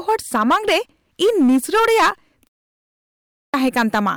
ᱦᱚᱲ ᱥᱟᱢᱟᱝ ᱨᱮ ᱤᱧ ᱱᱤᱥᱲᱟᱣ ᱨᱮᱭᱟᱜ ᱛᱟᱦᱮᱸ ᱠᱟᱱ ᱛᱟᱢᱟ